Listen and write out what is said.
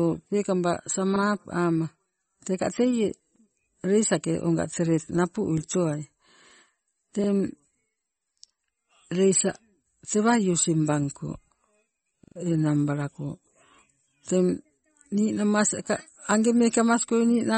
peekaba samapu ama teka teie leisake oga tret napu uitowai, teng leisa tewa using bangko enang balako teng ninamas aka ange amaskoi ninang